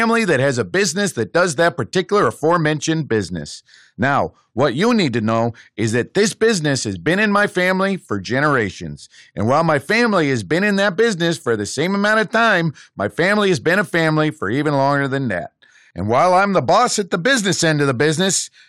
family that has a business that does that particular aforementioned business. Now, what you need to know is that this business has been in my family for generations. And while my family has been in that business for the same amount of time, my family has been a family for even longer than that. And while I'm the boss at the business end of the business,